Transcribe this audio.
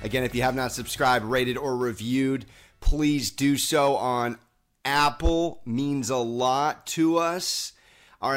Again, if you have not subscribed, rated, or reviewed, please do so on Apple. Means a lot to us. All right,